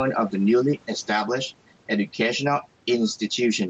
of the newly established educational institution.